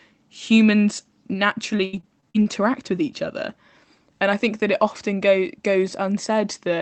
humans naturally interact with each other. And I think that it often go, goes unsaid that